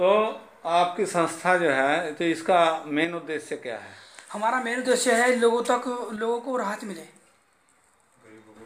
तो आपकी संस्था जो है तो इसका मेन उद्देश्य क्या है हमारा मेन उद्देश्य है लोगों तक लोगों को राहत मिले